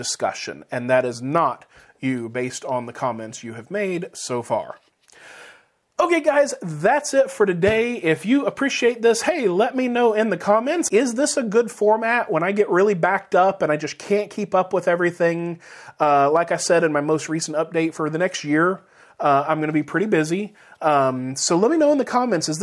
discussion, and that is not you based on the comments you have made so far. Okay guys, that's it for today. If you appreciate this, hey, let me know in the comments, is this a good format when I get really backed up and I just can't keep up with everything? Uh, like I said in my most recent update for the next year, uh, I'm gonna be pretty busy. Um, so let me know in the comments, is